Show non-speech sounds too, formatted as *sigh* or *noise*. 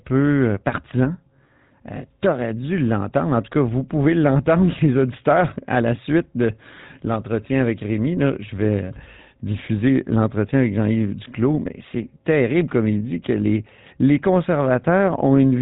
peu euh, partisan, euh, t'aurais dû l'entendre. En tout cas, vous pouvez l'entendre, *laughs* les auditeurs, à la suite de l'entretien avec Rémi. je vais diffuser l'entretien avec Jean-Yves Duclos, mais c'est terrible comme il dit que les, les conservateurs ont une